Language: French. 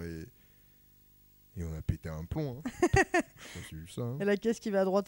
et on a pété un plomb. Hein. ça. Hein. Et la caisse qui va à droite